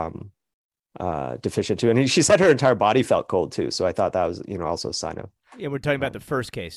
um uh deficient too and she said her entire body felt cold too so i thought that was you know also a sign of yeah we're talking um, about the first case